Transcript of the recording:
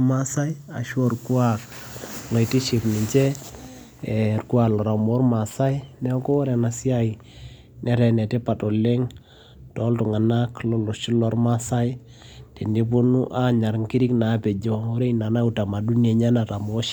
loormasae ashu aa orkuaak loitiship ninche aashu aa orkuaak lotamoo irmaasae. neeku ore ene siai netaa ene tipat oleng. tooltunganak lolosho loormaasae tenepuonu aaanya nkirik naapejo. ore ina naa utamaduni enye natomoo